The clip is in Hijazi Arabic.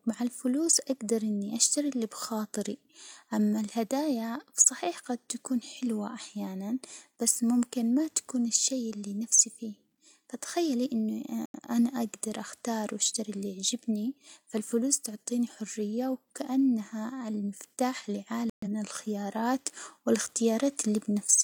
مع الفلوس أجدر إني أشتري اللي بخاطري، أما الهدايا صحيح قد تكون حلوة أحيانًا، بس ممكن ما تكون الشيء اللي نفسي فيه، فتخيلي إنه أنا أجدر أختار وأشتري اللي يعجبني، فالفلوس تعطيني حرية وكأنها المفتاح لعالم من الخيارات والإختيارات اللي بنفسي.